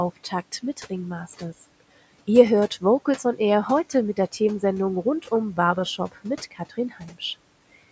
Auftakt mit Ringmasters. Ihr hört Vocals on Air heute mit der Themensendung rund um Barbershop mit Katrin Heimsch.